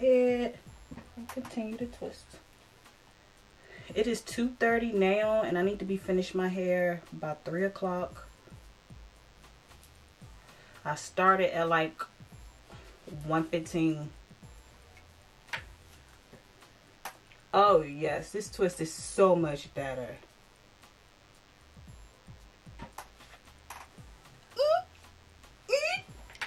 head and continue to twist. It is 2.30 now and I need to be finished my hair by 3 o'clock. I started at like 115. Oh yes, this twist is so much better.